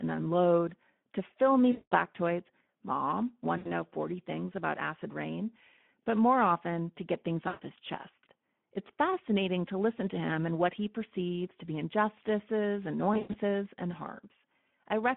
and unload, to fill me factoids. Mom, want know 40 things about acid rain? But more often, to get things his chest. It's fascinating to listen to him and what he perceives to be injustices, annoyances, and harms. I